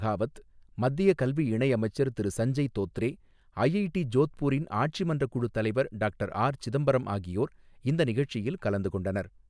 செகாவத், மத்திய கல்வி இணை அமைச்சர் திரு சஞ்சய் தோத்ரே, ஐஐடி ஜோத்பூரின் ஆட்சி மன்ற குழு தலைவர் டாக்டர் ஆர் சிதம்பரம் ஆகியோர் இந்த நிகழ்ச்சியில் கலந்துகொண்டனர்.